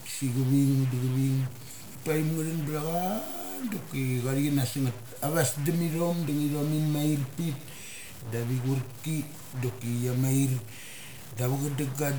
si cha ving, gachaving. Paim nge thuntha ana cha doki che thik kana sungngeth. Avas dum ithong da ngithom inmair pit doki avichurki doki chiamain da ava chadungga